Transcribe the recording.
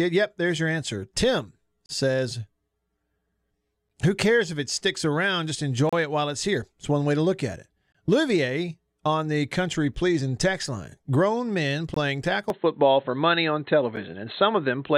kid? Yep, there's your answer. Tim says, Who cares if it sticks around? Just enjoy it while it's here. It's one way to look at it. Louvier on the country pleasing text line grown men playing tackle football for money on television, and some of them played